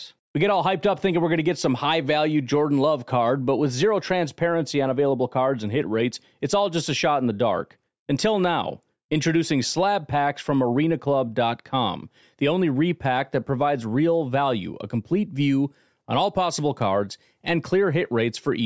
We get all hyped up thinking we're going to get some high value Jordan Love card, but with zero transparency on available cards and hit rates, it's all just a shot in the dark. Until now, introducing slab packs from arenaclub.com, the only repack that provides real value, a complete view on all possible cards and clear hit rates for each